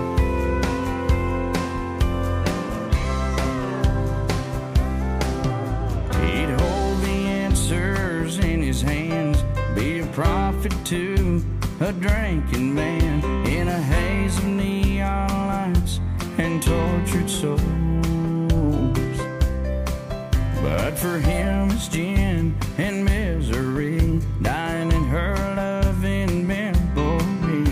prophet to a drinking man in a haze of neon lights and tortured souls. But for him, it's gin and misery, dying in her loving memory.